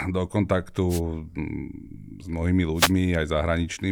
do kontaktu mnohými ľuďmi, aj zahraničnými